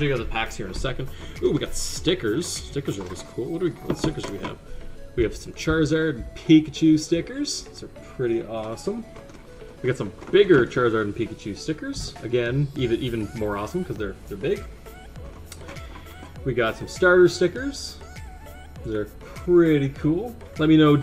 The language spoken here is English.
you guys the packs here in a second. Ooh, we got stickers. Stickers are always cool. What, do we, what stickers do we have? We have some Charizard and Pikachu stickers. These are pretty awesome. We got some bigger Charizard and Pikachu stickers. Again, even even more awesome because they're they're big. We got some starter stickers. These are pretty cool. Let me know